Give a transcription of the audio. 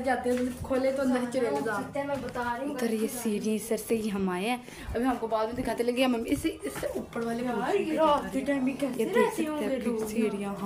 जाते हैं खोले तो अंदर चले जाते हैं मैं बता रही हूं इधर ये सीढ़ी सर से ही हम आए हैं अभी हमको बाद में दिखाते लगे हम इसे इससे ऊपर वाले रात के टाइम भी कैसे रहती होंगे सीढ़ियां